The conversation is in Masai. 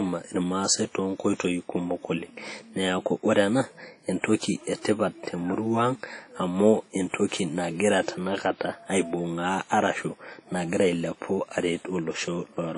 irmaasae tonkoitoi kumok oleng' neeku ore ena entoki etipat temurua ang' amu entoki nagira tenakata aibung'aa arashu nagira ailepu aretu olosho